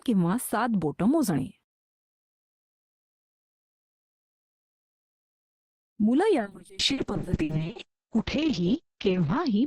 किंवा सात बोट मोजणे मुलं या मजेशीर पद्धतीने कुठेही केव्हाही